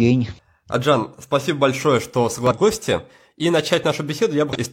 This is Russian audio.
день. Аджан, спасибо большое, что согласились в гости. И начать нашу беседу я бы